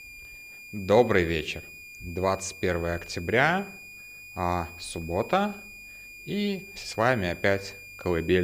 Добрый вечер. 21 октября, а, суббота, и с вами опять «Колыбельная